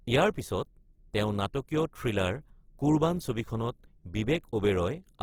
ইয়াৰ পিছত তেওঁ নাটকীয় থ্ৰিলাৰ কুৰবান ছবিখনত বিবেক ওবৰই